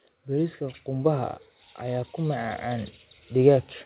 Bariiska qumbaha ayaa ku macaan digaag.